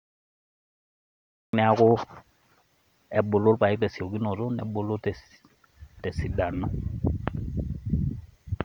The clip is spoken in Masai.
metaa neaaku ebulu ilpaek te esiokinoto nebulu te esidano.